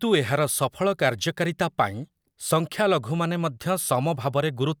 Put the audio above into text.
ଏହାର ସଫଳ କାର୍ଯ୍ୟକାରିତା ପାଇଁ ସଂଖ୍ୟାଲଘୁମାନେ ମଧ୍ୟ ସମଭାବରେ